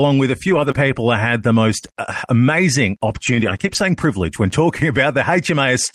along with a few other people, I had the most uh, amazing opportunity. I keep saying privilege when talking about the HMAS